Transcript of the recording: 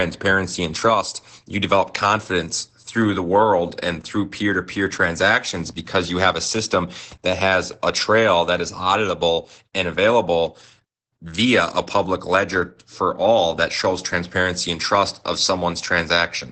transparency and trust, you develop confidence through the world and through peer to peer transactions because you have a system that has a trail that is auditable and available via a public ledger for all that shows transparency and trust of someone's transactions.